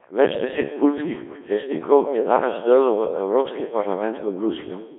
Več deset kurdskih protestnikov je danes vdrlo v Evropski parlament v Bruslju.